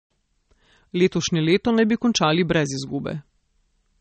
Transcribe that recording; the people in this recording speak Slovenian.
Letošnje leto naj bi končali brez izgube.